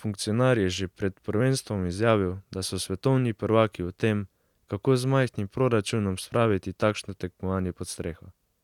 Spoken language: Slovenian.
funkcionar je že pred prvenstvom izjavil, da so svetovni prvaki v tem, kako z majhnim proračunom spraviti takšno tekmovanje pod streho.